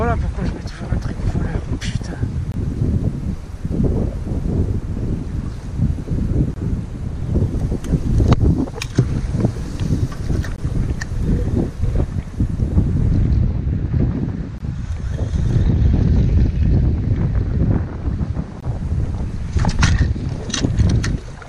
Voilà pourquoi je mets toujours un truc voleur. Putain.